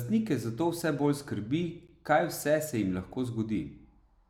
Lastnike zato vse bolj skrbi, kaj vse se jim lahko zgodi.